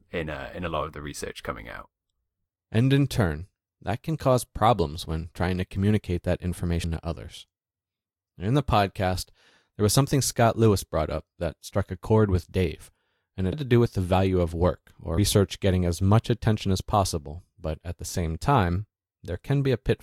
in a, in a lot of the research coming out. And in turn, that can cause problems when trying to communicate that information to others. In the podcast, there was something Scott Lewis brought up that struck a chord with Dave, and it to do with the value of work or research getting as much attention as possible but at the same time, there can be a